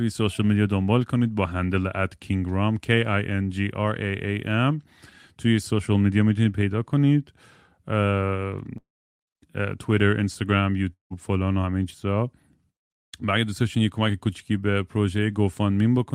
سوشل میدیا دنبال کنید با هندل ات رام K I N G R A A M توی سوشل میدیا میتونید پیدا کنید تویتر اینستاگرام یوتیوب فلان و همه این چیزها و اگه دوست داشتین یک کمک کوچیکی به پروژه گوفاندمین